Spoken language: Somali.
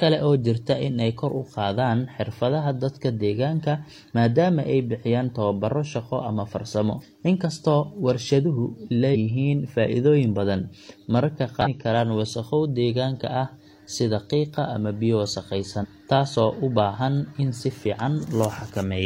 kale oo jirta in ay kor u qaadaan xirfadaha dadka deegaanka, maadaama ay bixiyaan tababaro shaqo ama farsamo. Inkastoo warshaduhu leeyihiin faa’iidooyin badan, mararka karaan wasakhow deegaanka ah sida qiiqa ama biyo wasakhaysan, taas oo u baahan in si fiican loo xakameeyo.